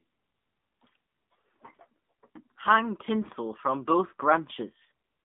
Hang tinsel from both branches.